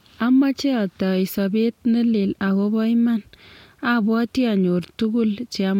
"Amache atoi sobet ne leel akobo iman, abwati anyor tugul che